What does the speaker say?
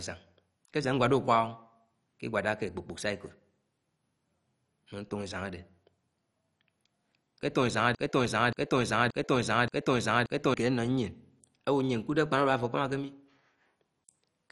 ‘Isang, nƙe se nwód ke ùƙwak nkinwada ke ákpọk-kpõk-áyde núng ñtóngo isáng adé kéed ano nyǐen, áwó ñyǐen úkúdẽ àkpanùrúa afo àkam̃akémǐ,